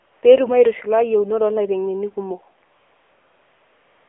Petum aitushulu iyeunot oolaiteng'eni kumok.